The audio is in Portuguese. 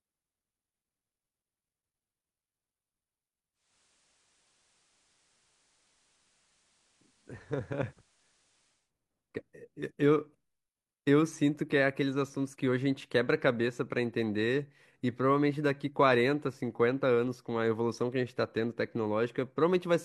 Eu, Eu sinto que é aqueles assuntos que hoje a gente quebra a cabeça para entender, e provavelmente daqui 40, 50 anos, com a evolução que a gente está tendo tecnológica, provavelmente vai ser